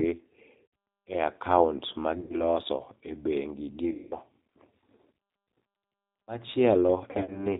e akaont magiloso ebengi gi Machielo en ni